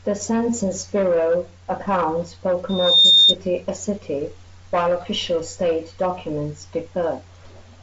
The Census Bureau accounts Pocomoke City a city, while official state documents differ.